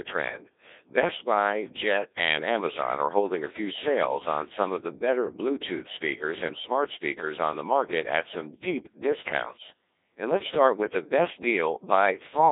the trend. Best Buy, Jet, and Amazon are holding a few sales on some of the better Bluetooth speakers and smart speakers on the market at some deep discounts. And let's start with the best deal by far.